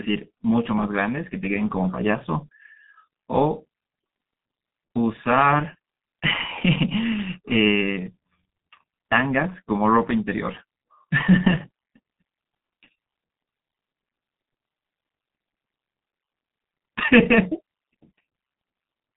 decir, mucho más grandes, que te queden como payaso, o usar eh, tangas como ropa interior.